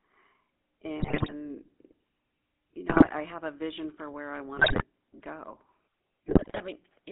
and you know, I, I have a vision for where I want to go. I mean,